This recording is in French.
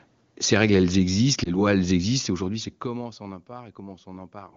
ces règles, elles existent, lois, elles existent, et aujourd'hui, c'est comment on s'en empare et comment on s'en empare